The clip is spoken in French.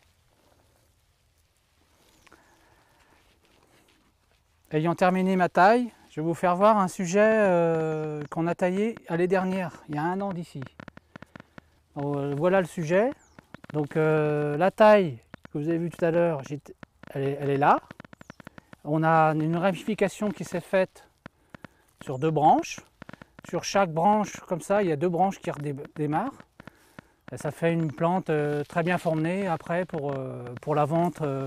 Ayant terminé ma taille, je vais vous faire voir un sujet euh, qu'on a taillé l'année dernière, il y a un an d'ici. Euh, voilà le sujet. Donc euh, la taille que vous avez vue tout à l'heure, elle, est là. On a une ramification qui s'est faite sur deux branches. Sur chaque branche, comme ça, il y a deux branches qui redémarrent. ça fait une plante très bien formée après pour, la vente